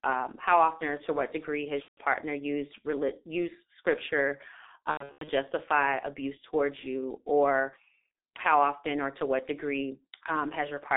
um, how often or to what degree has partner used rel- scripture um, to justify abuse towards you, or how often or to what degree um, has your